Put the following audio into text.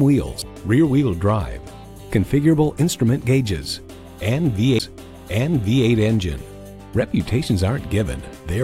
wheels, rear-wheel drive, configurable instrument gauges, and V8 engine. Reputations aren't given, they're